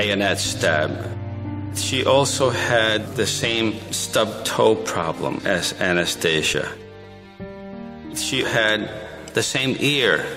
bayonet stab. She also had the same stub toe problem as Anastasia. She had the same ear